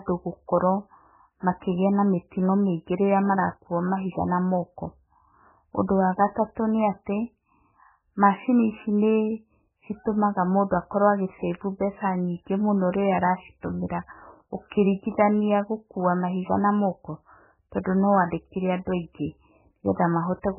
andũ gũkorwo makĩgĩa na mĩtino mĩingĩ rĩrĩa marakua na mahiga na moko. Ũndũ wa gatatũ nĩ atĩ, macini ici nĩ citũmaga mũndũ akorwo agĩcabu mbeca nyingĩ rĩrĩa aracitũmĩra ũkĩringithania gũkua mahiga na moko tondũ no wandĩkire andũ aingĩ nĩ getha mahote